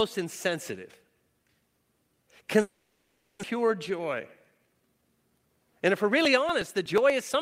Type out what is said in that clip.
insensitive. pure joy. And if we're really honest, the joy is